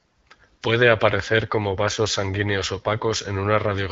Puede aparecer como vasos sanguíneos opacos en una radiografía